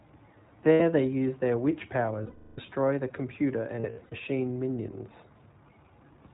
There they use their witch powers destroy the computer and its machine minions.